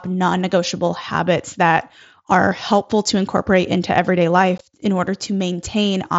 non negotiable habits that are helpful to incorporate into everyday life in order to maintain